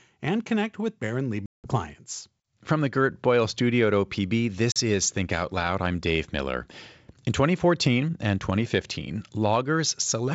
and connect with Barran Liebman's clients. From the Gert Boyle studio at OPB, this is Think Out Loud. I'm Dave Miller. In 2014 and 2015, loggers